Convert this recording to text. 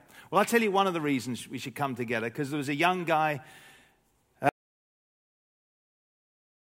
Well, I'll tell you one of the reasons we should come together because there was a young guy, uh,